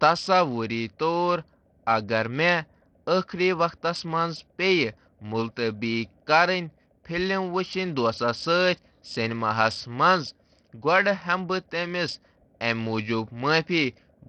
تصور کٔرِو، اگر مےٚ پننِس دوستَس سۭتۍ فِلم وٕچھُن کینسل کرُن چھُ اَمہِ برٛونٛہہ زِ بہٕ ہٮ۪کہٕ أمِس معذرت